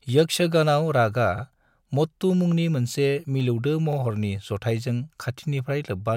यक्षगानआव रागआ मट्टू मुंनि मोनसे मिलौदो महरनि जथायजों खाथिनिफ्राय लोब्बा